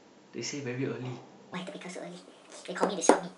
they said very early why have to wake up so early they called me they shout me